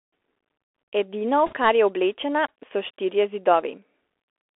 Edino, v kar je oblečena, so štirje zidovi.